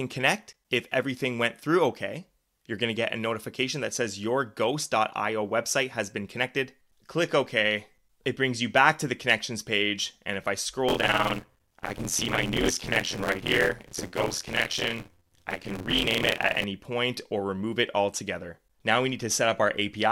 connect, if everything went through okay, you're going to get a notification that says your ghost.io website has been connected. Click OK, it brings you back to the connections page. And if I scroll down, I can see my newest connection right here. It's a ghost connection. I can rename it at any point or remove it altogether. Now we need to set up our API